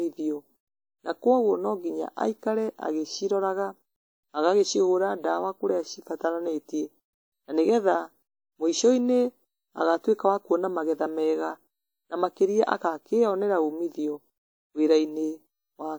umithio, na no nginya aikare agĩciroraga, agacihũra ndawa kũrĩa cibataranĩtie na nĩgetha mũicoinĩ agatũika wa kuona magetha mega. Na makĩria agakĩonera umithio wĩrainĩ